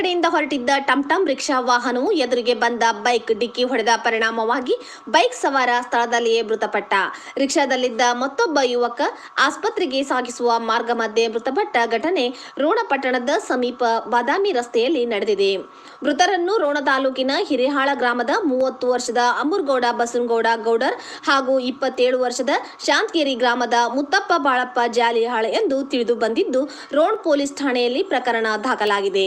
ಕಡೆಯಿಂದ ಹೊರಟಿದ್ದ ಟಂಟಂ ರಿಕ್ಷಾ ವಾಹನವು ಎದುರಿಗೆ ಬಂದ ಬೈಕ್ ಡಿಕ್ಕಿ ಹೊಡೆದ ಪರಿಣಾಮವಾಗಿ ಬೈಕ್ ಸವಾರ ಸ್ಥಳದಲ್ಲಿಯೇ ಮೃತಪಟ್ಟ ರಿಕ್ಷಾದಲ್ಲಿದ್ದ ಮತ್ತೊಬ್ಬ ಯುವಕ ಆಸ್ಪತ್ರೆಗೆ ಸಾಗಿಸುವ ಮಾರ್ಗ ಮಧ್ಯೆ ಮೃತಪಟ್ಟ ಘಟನೆ ರೋಣ ಪಟ್ಟಣದ ಸಮೀಪ ಬಾದಾಮಿ ರಸ್ತೆಯಲ್ಲಿ ನಡೆದಿದೆ ಮೃತರನ್ನು ರೋಣ ತಾಲೂಕಿನ ಹಿರಿಹಾಳ ಗ್ರಾಮದ ಮೂವತ್ತು ವರ್ಷದ ಅಮುರ್ಗೌಡ ಬಸನಗೌಡ ಗೌಡರ್ ಹಾಗೂ ಇಪ್ಪತ್ತೇಳು ವರ್ಷದ ಶಾಂತಗೇರಿ ಗ್ರಾಮದ ಮುತ್ತಪ್ಪ ಬಾಳಪ್ಪ ಜಾಲಿಹಾಳ ಎಂದು ತಿಳಿದು ಬಂದಿದ್ದು ರೋಣ ಪೊಲೀಸ್ ಠಾಣೆಯಲ್ಲಿ ಪ್ರಕರಣ ದಾಖಲಾಗಿದೆ